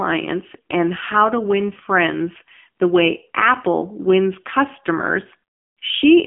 clients and how to win friends the way Apple wins customers, she